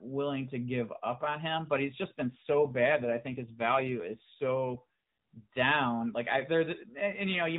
willing to give up on him, but he's just been so bad that I think his value is so down. Like, I there, and, and you know, you